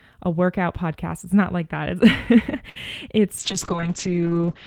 a workout podcast, it's not like that. It's, it's just going to